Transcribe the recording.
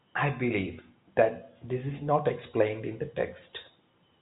I believe that this is not explained in the text.